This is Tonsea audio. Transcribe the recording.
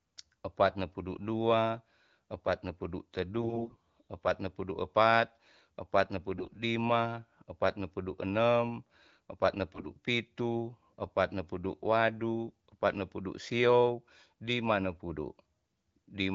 epat nepudu dua, epat nepudu tedu, epat nepudu epat, epat nepudu lima, epat nepudu enam, epat nepudu pitu, epat nepudu wadu, epat nepudu siuw, lima nepudu. lima